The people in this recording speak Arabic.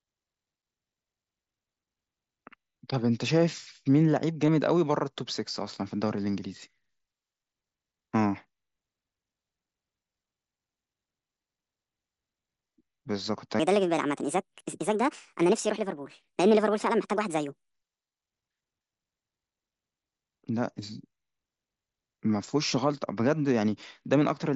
طب انت شايف مين لعيب جامد قوي بره التوب 6 اصلا في الدوري الانجليزي اه بالظبط كنت ده اللي جه في بالي عامة ايزاك ايزاك ده انا نفسي يروح ليفربول لان ليفربول فعلا محتاج واحد زيه لا إز- ما فيهوش غلطة بجد يعني ده من اكتر